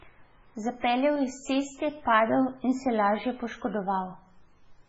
Zapeljal je s ceste, padel in se lažje poškodoval.